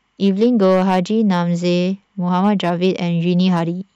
Evelyn Goh Haji Namazie Mohd Javad and Yuni Hadi